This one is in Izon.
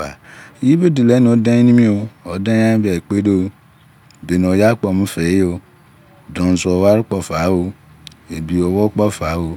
fa eyibe dolo ni o dein nimi yo o dein gha ba wo e kpe do i beni oya kpa wo mo diyio don zuo wari kpo fao ebi owou kpo fao